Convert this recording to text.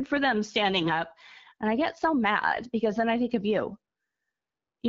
for them standing up. And I get so mad because then I think of you. You